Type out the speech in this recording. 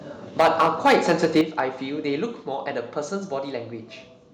but are quite sensitive I feel they look more at the person's body language